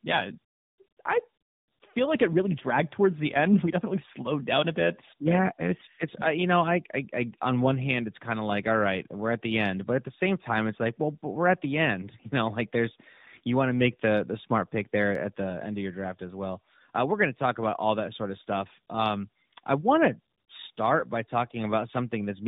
yeah, feel like it really dragged towards the end. We definitely slowed down a bit. But... Yeah, it's it's uh, you know, I, I, I on one hand it's kind of like all right, we're at the end, but at the same time it's like, well, but we're at the end, you know, like there's you want to make the the smart pick there at the end of your draft as well. Uh, we're going to talk about all that sort of stuff. Um I want to start by talking about something that's